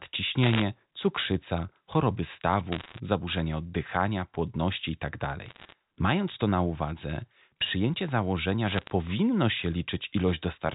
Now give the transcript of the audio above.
nadciśnienie, cukrzyca, choroby stawów, zaburzenia oddychania, płodności itd. Tak Mając to na uwadze, przyjęcie założenia, że powinno się liczyć ilość dostarczanych